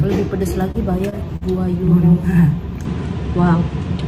lebih pedas lagi bayar 2 euro hmm. wow sadis